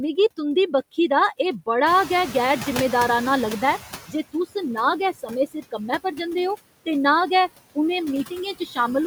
मिगी तुं'दी बक्खी दा एह् बड़ा गै गैर जिम्मेदाराना लगदा ऐ जे तुस ना गै समें सिर कम्मै पर जंदे ओ ते ना गै उ'नें मीटिङें च शामल